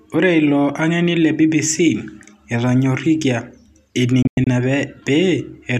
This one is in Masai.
Ore ilo angeni le BBC etonyorikia:ening ina pee